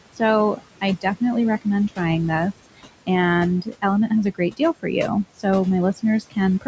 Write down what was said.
So I definitely recommend trying this, and LMNT has a great deal for you. So, my listeners can